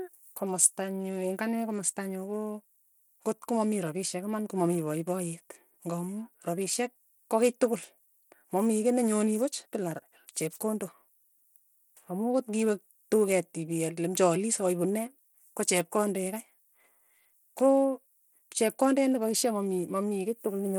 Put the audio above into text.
komasta nyu eng' ane komastanyu ko kot ko mamii rapsihek iman ko mamii poipoyeet, ng'amu rapishek ko kiy tukul, ma mii kiy nenyoni puch pila rap chepkondok, amu akot ng'iwe tuket ipial ile mchaalis, aka ipu ne, ko chepkonde kei, ko chepkonde nepaishe mami mamii kei tukul